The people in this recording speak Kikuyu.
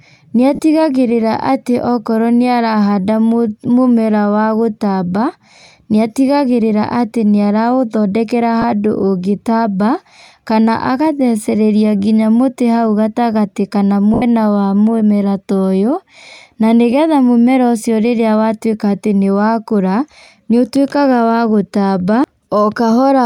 nĩ atigagĩrĩra atĩ okorwo nĩ arahanda mũmera wa gũtamba, nĩ atigagĩrĩra atĩ nĩ araũthondekera handũ ũngĩtamba kana agathecereria nginya mũtĩ hau gatagatĩ kana mwena wa mũmera ũyũ. Na nĩgetha mũmera ũcio rĩrĩa watuĩka atĩ nĩ wakũra nĩ ũtuĩkaga wa gũtamba o kahora